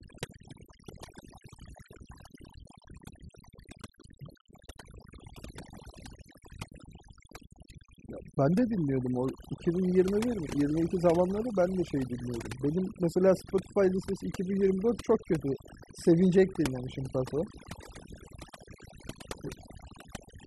Ya ben de dinliyordum o 2021 mi? 22 zamanları ben de şey dinliyordum. Benim mesela Spotify listesi 2024 çok kötü. Sevinecek dinlemişim paso. E,